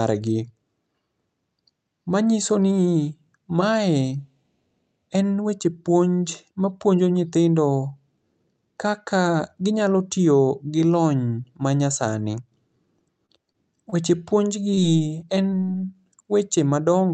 margi manyisoni mae en weche puonj mapuonjo nyithindo kaka ginyalo tiyo gi lony manyasani. Weche puonj gi en weche madongo